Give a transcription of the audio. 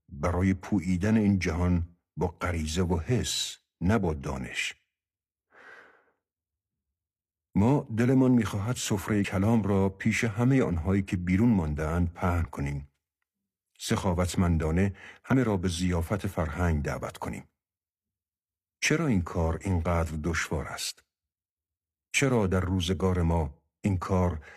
برای پوییدن این جهان با غریزه و حس نه با دانش. ما دلمان میخواهد سفره کلام را پیش همه آنهایی که بیرون ماندهاند پهن کنیم سخاوتمندانه همه را به زیافت فرهنگ دعوت کنیم. چرا این کار اینقدر دشوار است؟ چرا در روزگار ما این کار